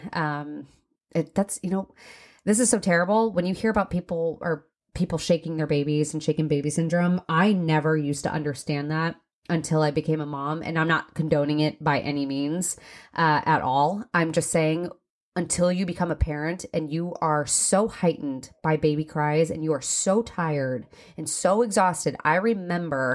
Um, it, that's you know, this is so terrible when you hear about people or people shaking their babies and shaking baby syndrome. I never used to understand that until I became a mom. And I'm not condoning it by any means uh, at all. I'm just saying until you become a parent and you are so heightened by baby cries and you are so tired and so exhausted. I remember